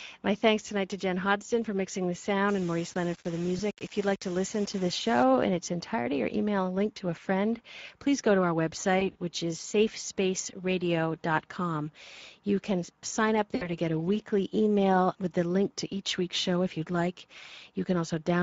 My thanks tonight to Jen Hodson for mixing the sound and Maurice Lennon for the music. If you'd like to listen to this show in its entirety or email a link to a friend, please go to our website, which is safespaceradio.com. You can sign up to get a weekly email with the link to each week's show if you'd like. You can also download